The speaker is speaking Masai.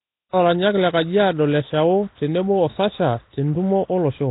Olaranyak lekajiado leshao tenebo Sasha, tentumo olosho.